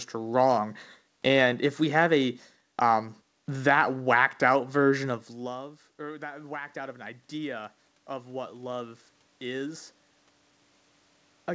wrong. And if we have a um, that whacked out version of love, or that whacked out of an idea of what love is.